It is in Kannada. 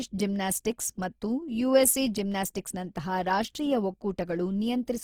ಜಿಮ್ನಾಸ್ಟಿಕ್ಸ್ ಮತ್ತು ಯುಎಸ್ಎ ಜಿಮ್ನಾಸ್ಟಿಕ್ಸ್‌ನಂತಹ ರಾಷ್ಟ್ರೀಯ ಒಕ್ಕೂಟಗಳು ನಿಯಂತ್ರಿಸುತ್ತವೆ.